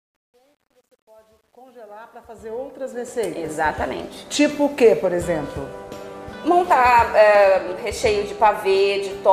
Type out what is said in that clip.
ponto que você pode congelar para fazer outras receitas? Exatamente. Tipo o que, por exemplo? montar é, recheio de pavê, de